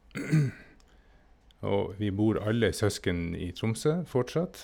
Og vi bor alle søsken i Tromsø, fortsatt.